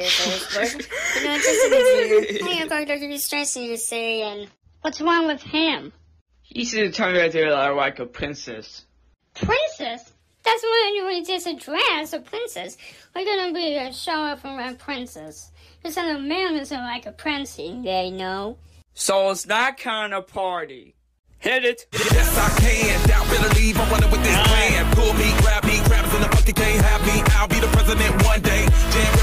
know, just a Hey, I'm going to be stressing you, and What's wrong with him? You should to turn out to be like a princess. Princess? That's when you just dress a princess. We're gonna be a show up a princess. It's an American like a prince, they know. So it's that kind of party. Hit it. Yes, I can. Doubt, believe, I'll be the president one day. January